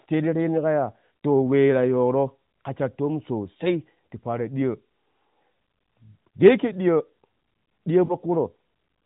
State ta riyeni ka yaa? To wee ta yooro ka sha toom sosai ti paaro ɗiyoo, da yake ɗiyoo, ɗiyoo kuuro